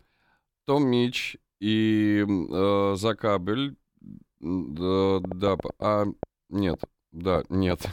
Том Мич и э, Закабель, да, да, а, нет, да, нет,